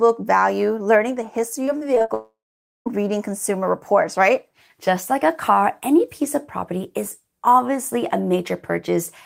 Book value, learning the history of the vehicle, reading consumer reports, right? Just like a car, any piece of property is obviously a major purchase